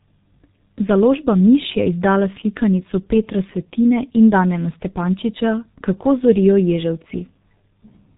Založba Miš je izdala slikanico Petra Svetine in Damijana Stepančiča Kako zorijo ježevci.